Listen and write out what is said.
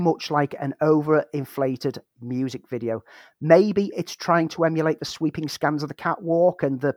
much like an over-inflated music video. Maybe it's trying to emulate the sweeping scans of the catwalk and the